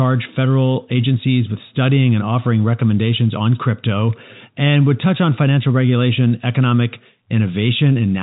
charge federal agencies with studying and offering recommendations on crypto and would touch on financial regulation, economic innovation, and